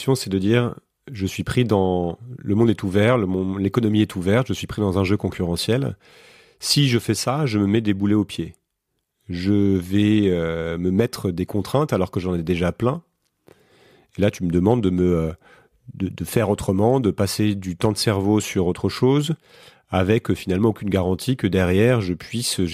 c'est de dire je suis pris dans le monde est ouvert, l'économie est ouverte, je suis pris dans un jeu concurrentiel. Si je fais ça, je me mets des boulets aux pieds. Je vais euh, me mettre des contraintes alors que j'en ai déjà plein. Et là, tu me demandes de me euh, de, de, faire autrement, de passer du temps de cerveau sur autre chose, avec euh, finalement aucune garantie que derrière je puisse